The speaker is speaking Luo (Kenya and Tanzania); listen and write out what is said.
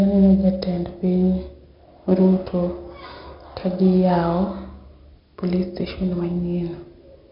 aneno jatend piny Ruto kagiyao police station manyien.